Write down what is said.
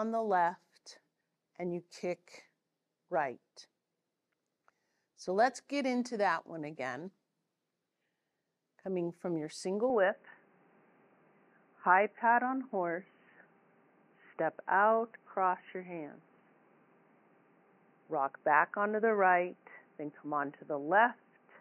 on the left, and you kick right. So let's get into that one again. Coming from your single whip, high pat on horse, step out, cross your hands. Rock back onto the right, then come onto the left,